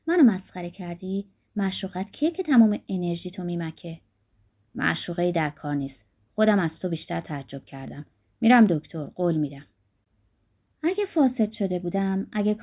منو مسخره کردی معشوقت کیه که تمام انرژی تو میمکه معشوقه ای در کار نیست خودم از تو بیشتر تعجب کردم میرم دکتر قول میدم اگه فاسد شده بودم اگه